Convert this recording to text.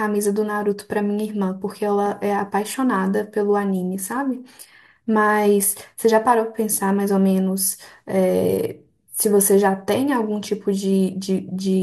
camisa do Naruto para minha irmã, porque ela é apaixonada pelo anime, sabe? Mas você já parou para pensar mais ou menos é, se você já tem algum tipo de, de, de